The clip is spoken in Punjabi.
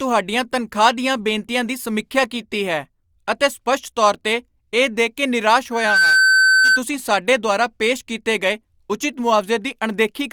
ਤੁਹਾਡੀਆਂ ਤਨਖਾਹ ਦੀਆਂ ਬੇਨਤੀਆਂ ਦੀ ਸਮੀਖਿਆ ਕੀਤੀ ਹੈ, ਅਤੇ ਸਪੱਸ਼ਟ ਤੌਰ 'ਤੇ, ਇਹ ਦੇਖ ਕੇ ਨਿਰਾਸ਼ ਹੋਇਆ ਹਾਂ ਕਿ ਤੁਸੀਂ ਸਾਡੇ ਦੁਆਰਾ ਪੇਸ਼ ਕੀਤੇ ਗਏ ਉਚਿਤ ਮੁਆਵਜ਼ੇ ਦੀ ਅਣਦੇਖੀ